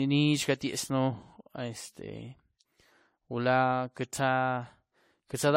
nizh gatyiezyën, este, gula queityzá-queitzá